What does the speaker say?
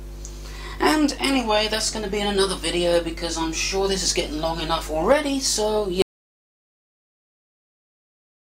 and anyway, that's going to be in another video because I'm sure this is getting long enough already, so